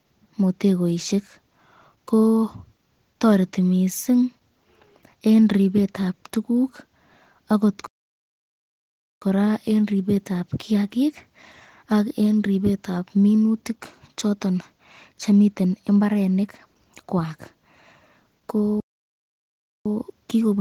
motegoisyek, ko toreti kot mising eng ripsetab tukuk akot koraa eng ribetab kiakik ak eng ripsetab minutik choton chemiten imbarenikwak, ko kikobunchi